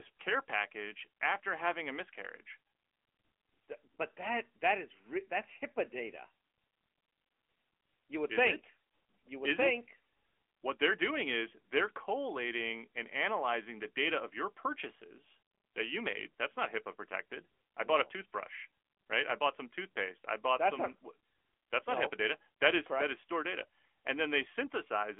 care package after having a miscarriage. But that that is that's HIPAA data. You would is think. It? You would is think. It? What they're doing is they're collating and analyzing the data of your purchases that you made. That's not HIPAA protected. I bought a toothbrush, right? I bought some toothpaste. I bought that's some. Not... That's not no. HIPAA data. That is Correct. that is store data. And then they synthesize